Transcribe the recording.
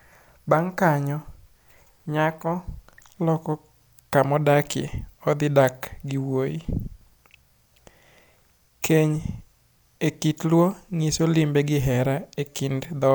Bang' kanyo, nyako loko kamodakie. Odhi dak gi wuoi. Keny e kit Luo nyiso limbe gi hera e kind